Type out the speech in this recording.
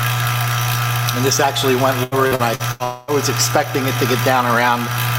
And this actually went lower than I thought. was expecting it to get down around